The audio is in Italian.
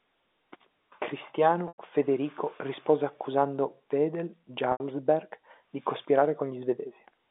Cristiano Federico rispose accusando Wedel-Jarlsberg di cospirare con gli svedesi.